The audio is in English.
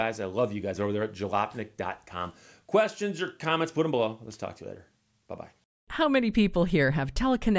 guys. I love you guys over there at jalopnik.com. Questions or comments, put them below. Let's talk to you later. Bye bye. How many people here have telekinetic